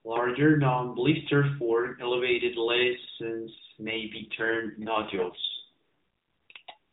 Larger non-blisterform elevated lesions may be termed nodules.